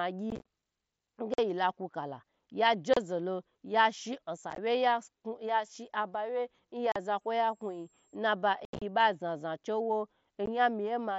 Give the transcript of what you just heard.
nge yila kukala yajezolo osa wye yaku yeshi aba wye nya zakwo akur yi nnaba yi ba zaza chewo omiye